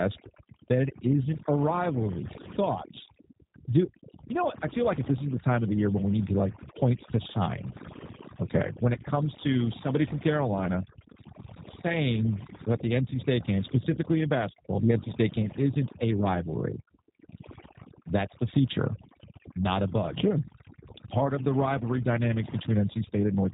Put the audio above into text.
that it isn't a rivalry. Thoughts? Do you know what? I feel like this is the time of the year when we need to like points to sign. Okay. When it comes to somebody from Carolina saying that the NC State game, specifically in basketball, the NC State game isn't a rivalry. That's the feature, not a bug. Sure part of the rivalry dynamics between NC State and North